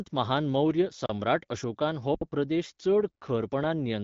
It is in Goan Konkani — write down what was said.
महान मौर्य सम्राट अशोकान हो प्रदेश चड खरपणान